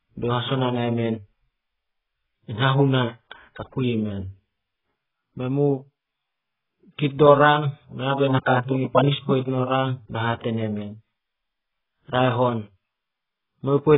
be youh haso nai men in hanuna ka kui men. Kit dio rang, mei ah bei nakatuun i ih panis poit no rang, be hate ne-men, "Raeh on mei poit